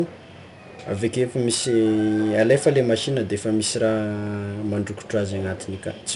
aveke efa misy, alefa le machine defa misy raha mandrokotro azy agnatiny aka tsy